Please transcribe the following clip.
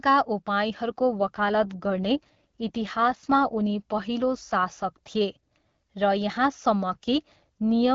उपायहरूको वकालत गर्ने इतिहासमा उनी पहिलो शासक थिए र यहाँसम्म कि